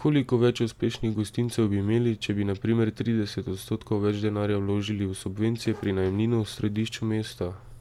Koliko več uspešnih gostincev bi imeli, če bi na primer trideset odstotkov več denarja vložili v subvencije pri najemninah v središču mesta?